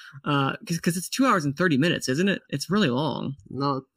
because uh, cause, it's two hours and 30 minutes, isn't it? It's really long. No,